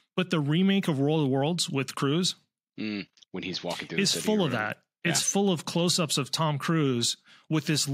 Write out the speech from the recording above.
But the remake of World of Worlds with Cruise, mm, when he's walking through, is full of that. Yeah. It's full of close-ups of Tom Cruise with this